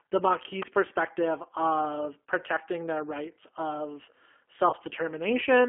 the Maquis perspective of protecting their rights of self determination,